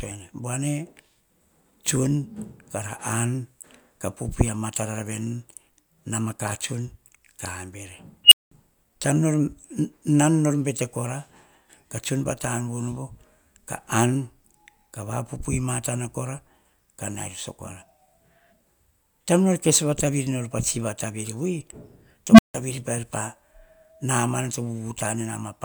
buane tsun kara an. Kah pupui mataravarava piara n nama kah tsun ka abere. Nan nor bete kora. Tsun kora vapupui matana ann kora. Karai sakora pota nol kevatavir nor pah tsi vatavir vui namana tovuvu tane nama tovuvu tane nama pa